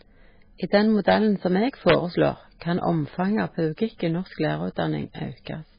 I den modellen som eg foreslår, kan omfanget av pedagogikk i norsk lærarutdanning aukast.